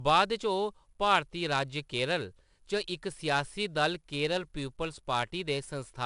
बाद इच ओह्‌‌ भारती राज्य केरल च इक सियासी दल-केरल पीपुल्स पार्टी दे संस्थापक